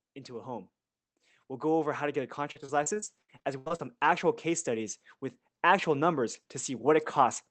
into a home. We'll go over how to get a contractor's license, as well as some actual case studies with actual numbers to see what it costs to get